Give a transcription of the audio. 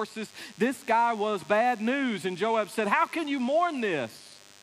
forces. This guy was bad news, and Joab said, How can you mourn this?